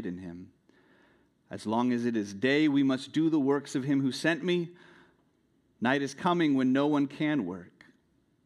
in him. As long as it is day, we must do the works of him who sent me. Night is coming when no one can work.